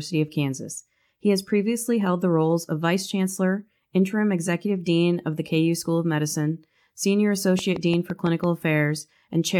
of Kansas. He has previously held the roles of Vice Chancellor, Interim Executive Dean of the KU School of Medicine, Senior Associate Dean for Clinical Affairs, and